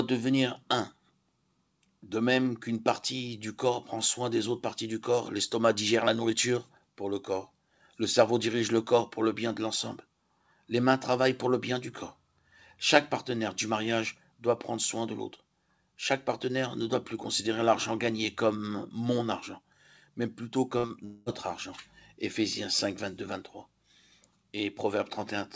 devenir un. De même qu'une partie du corps prend soin des autres parties du corps, l'estomac digère la nourriture pour le corps, le cerveau dirige le corps pour le bien de l'ensemble, les mains travaillent pour le bien du corps. Chaque partenaire du mariage doit prendre soin de l'autre. Chaque partenaire ne doit plus considérer l'argent gagné comme mon argent, mais plutôt comme notre argent. Ephésiens 5, 22, 23. Et Proverbe 31,